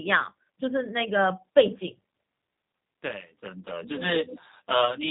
样，就是那个背景。对，真的，就是呃，